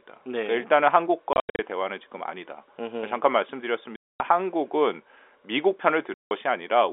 네. 그러니까 일단은 한국과의 대화는 지금 아니다. 음흠. 잠깐 말씀드렸습니다만 한국은 미국 편을 드는 것이 아니라